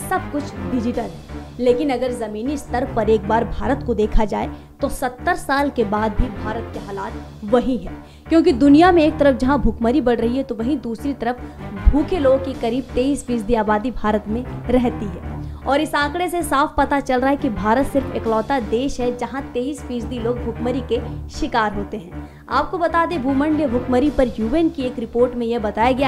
सब कुछ डिजिटल है लेकिन अगर ज़मीनी स्तर पर एक बार भारत को देखा जाए तो 70 साल के बाद भी भारत के हालात वही हैं क्योंकि दुनिया में एक तरफ जहां भुखमरी बढ़ रही है तो वहीं दूसरी तरफ भूखे लोगों की करीब तेईस फीसदी आबादी भारत में रहती है और इस आंकड़े से साफ पता चल रहा है कि भारत सिर्फ इकलौता देश है जहां तेईस फीसदी लोग भुखमरी के शिकार होते हैं आपको बता दें भूमंडलीय भुखमरी पर यूएन की एक रिपोर्ट में यह बताया गया